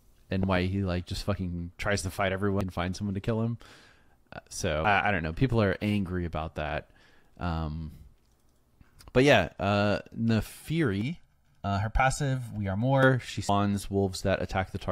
and why he like just fucking tries to fight everyone can find someone to kill him. Uh, so I, I don't know. People are angry about that. Um, but yeah, uh, Naafiri, uh, her passive, we are more. She spawns wolves that attack the